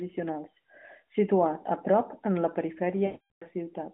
Tradicionals, situat a prop en la perifèria la ciutat.